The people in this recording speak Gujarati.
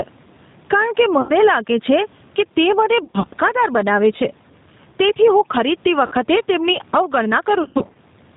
કારણ કે મને લાગે છે કે તે મને ભપકાદાર બનાવે છે, તેથી હું ખરીદતી વખતે તેમની અવગણના કરું છું.